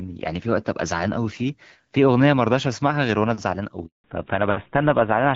يعني في وقت ابقى زعلان قوي فيه في اغنيه ما ارضاش اسمعها غير وانا زعلان قوي ف- فانا بستنى ابقى زعلان